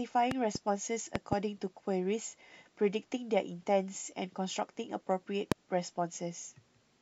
classifying responses according to queries predicting their intents and constructing appropriate responses